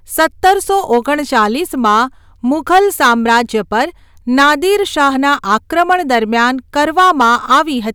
સત્તરસો ઓગણ ચાલીસમાં મુઘલ સામ્રાજ્ય પર નાદિર શાહના આક્રમણ દરમિયાન કરવામાં આવી